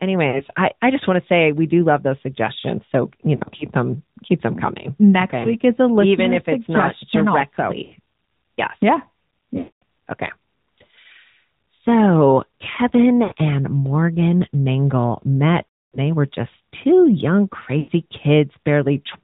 anyways, I, I just want to say we do love those suggestions. So, you know, keep them keep them coming. Next okay? week is a listener Even if it's not directly. Also. Yes. Yeah. Yeah. Okay. So, Kevin and Morgan Mengel met they were just two young, crazy kids, barely